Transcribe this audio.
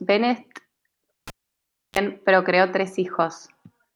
quien procreó tres hijos.